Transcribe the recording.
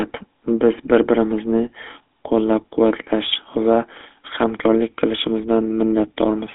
biz bir birimizni qo'llab quvvatlash va hamkorlik qilishimizdan minnatdormiz.